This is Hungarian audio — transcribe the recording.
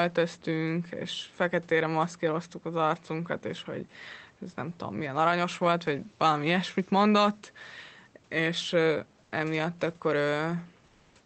öltöztünk, és feketére maszkíroztuk az arcunkat, és hogy ez nem tudom, milyen aranyos volt, vagy valami ilyesmit mondott, és emiatt akkor ő,